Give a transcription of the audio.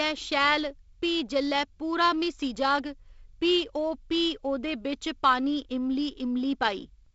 शैल प्ही जेल्लै पूरा म्हीसी जाह्ग प्ही ओह् प्ही ओह्‌दे बिच पानी इमली इमली पाई